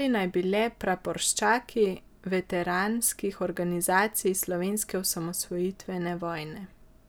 naj bi le praporščaki veteranskih organizacij slovenske osamosvojitvene vojne.